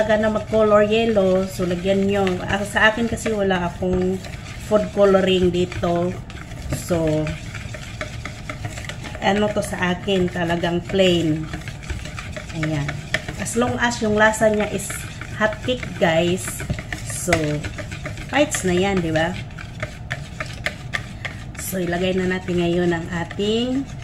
na mag color yellow so lagyan nyo ah, sa akin kasi wala akong food coloring dito so ano to sa akin talagang plain ayan as long as yung lasa niya is hot cake guys so bites na yan di ba so ilagay na natin ngayon ang ating